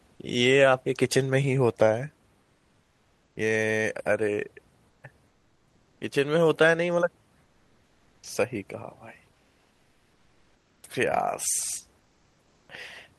ये आपके किचन में ही होता है ये अरे किचन में होता है नहीं मतलब सही कहा भाई प्यास